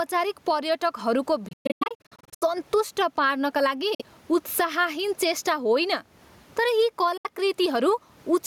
अनौपचारिक पर्यटकहरूको भिडलाई सन्तुष्ट पार्नका लागि उत्साहहीन चेष्टा होइन तर यी कलाकृतिहरू